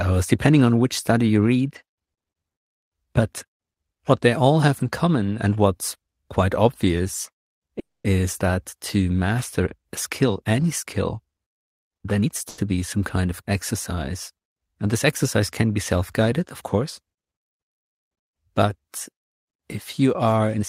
hours, depending on which study you read but what they all have in common, and what's quite obvious, is that to master a skill, any skill, there needs to be some kind of exercise. And this exercise can be self guided, of course. But if you are in a